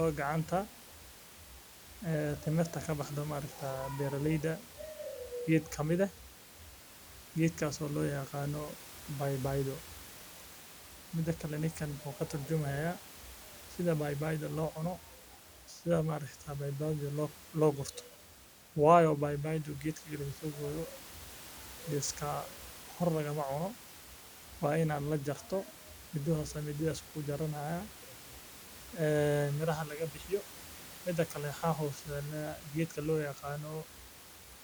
gacanta kuhaayo miraha timirta oo laga yaabo inuu natusaayo sida baybayda loo cuno loona gooyo waayo hore lagama cuno waa in miraha kaga bixiyo waxaa hoos yaala